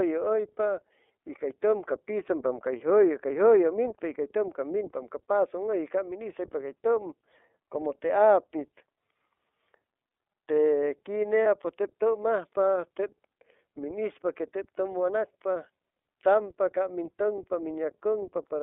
juyu uypa y cay tum pitsumpaam cay juyu cay minpa y cay tum uy minpa ca pazun uyje ca min isuypa cay tum cumu te apit te quinea pues teb tum ajpa min ispa que teb tum guanacpa tsampo ca min tugnpa mi ya cugnpa para